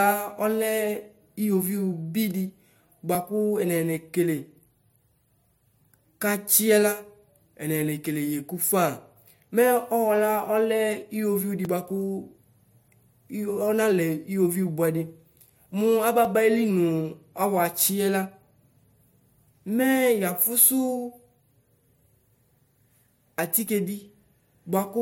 ɔlɛ iwoviʋ bidi buaku ɛnayi nekele katsiyɛla ɛnayi nekele yeku faa mɛ ɔwɔla ɔlɛ iwoviʋ di buaku iwo ɔnalɛ iwoviʋ bʋɛdi. Mʋ ababa ayili nʋ ɔwɔ atsiyɛ la, mɛ yafusu atikedi buaku